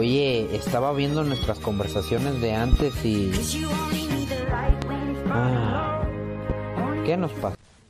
Oye, estaba viendo nuestras conversaciones de antes y... Ah. ¿Qué nos pasa?